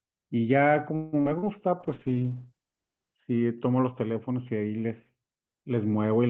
Y ya como me gusta, pues sí, sí tomo los teléfonos y ahí les, les muevo y